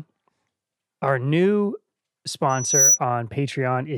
Our new sponsor on Patreon is